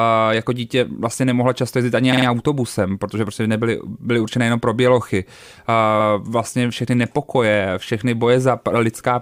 jako dítě vlastně nemohla často jezdit ani autobusem, protože prostě nebyly byly určené jenom pro bělochy. Uh, vlastně všechny nepokoje, všechny boje za lidská